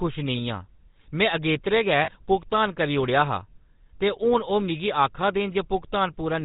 खुश नेईं आं। में अगेतरे गै भुगतान करी ओड़ेआ हा, ते हून ओह् मिगी आखा दे न जे भुगतान पूरा